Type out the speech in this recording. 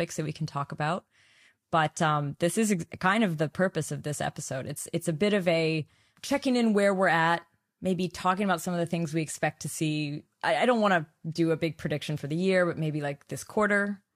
that we can talk about. But um, this is ex- kind of the purpose of this episode. It's it's a bit of a checking in where we're at, maybe talking about some of the things we expect to see. I, I don't want to do a big prediction for the year, but maybe like this quarter,